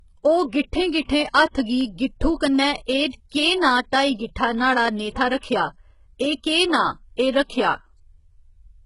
ओह् गिट्ठें गिट्ठें हत्थ गी गिट्ठू कन्नै एह् केह् नांऽ ढाई गिट्ठां न्हाड़ा नेथा रक्खेआ एह् केह् नांऽ एह् रक्खेआ